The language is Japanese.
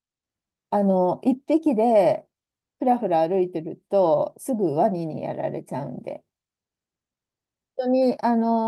あの、一匹で、ふらふら歩いてると、すぐワニにやられちゃうんで。本当に、あの、